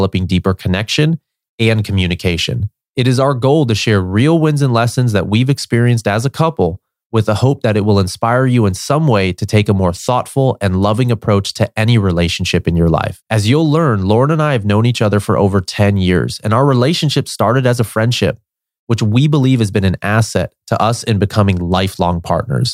deeper connection and communication. It is our goal to share real wins and lessons that we've experienced as a couple with the hope that it will inspire you in some way to take a more thoughtful and loving approach to any relationship in your life. As you'll learn, Lauren and I have known each other for over 10 years, and our relationship started as a friendship which we believe has been an asset to us in becoming lifelong partners.